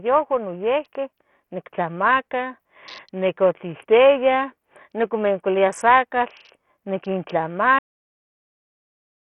noyihqui, nictlamaca, nicotliltia, nicomoncuilia sacatl, niquintlamaca